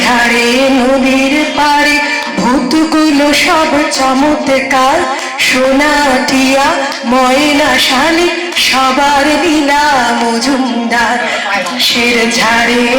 ঝাড়ে নদীর পাড়ে ভূতগুলো সব চমৎকার সোনা টিয়া ময়না শালি সবার লীলা মজুমদার বাঁশের ঝাড়ে